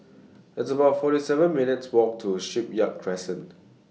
It's about forty seven minutes' Walk to Shipyard Crescent